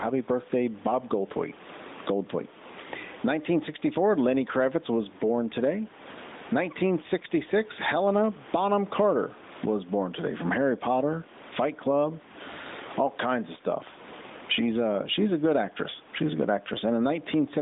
Happy birthday, Bob Goldthwait. Goldthwait. 1964, Lenny Kravitz was born today. 1966, Helena Bonham Carter was born today from Harry Potter, Fight Club, all kinds of stuff. She's a she's a good actress. She's a good actress. And in 1975,